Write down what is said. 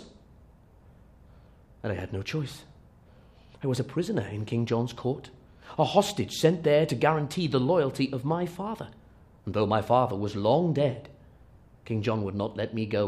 And I had no choice. I was a prisoner in King John's court, a hostage sent there to guarantee the loyalty of my father. And though my father was long dead, King John would not let me go